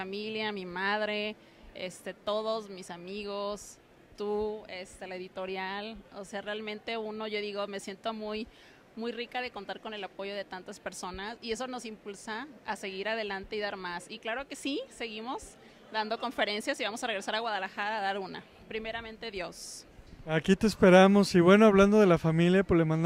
familia, mi madre, este, todos mis amigos, tú, este, la editorial, o sea, realmente uno, yo digo, me siento muy, muy rica de contar con el apoyo de tantas personas y eso nos impulsa a seguir adelante y dar más. Y claro que sí, seguimos dando conferencias y vamos a regresar a Guadalajara a dar una. Primeramente Dios. Aquí te esperamos y bueno, hablando de la familia, pues le